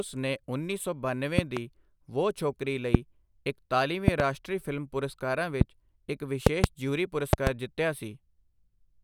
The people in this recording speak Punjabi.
ਉਸ ਨੇ ਉੱਨੀ ਸੌ ਬਨਵੇਂ ਦੀ ਵੋਹ ਚੋਕਰੀ ਲਈ ਇਕਤਾਲੀਵੇਂ ਰਾਸ਼ਟਰੀ ਫਿਲਮ ਪੁਰਸਕਾਰਾਂ ਵਿੱਚ ਇੱਕ ਵਿਸ਼ੇਸ਼ ਜਿਊਰੀ ਪੁਰਸਕਾਰ ਜਿੱਤਿਆ ਸੀ।